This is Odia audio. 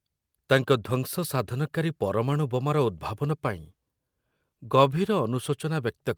ତାଙ୍କ ଧ୍ଵଂସ ସାଧନକାରୀ ପରମାଣୁ ବୋମାର ଉଦ୍ଭାବନ ପାଇଁ ଗଭୀର ଅନୁଶୋଚନା ବ୍ୟକ୍ତ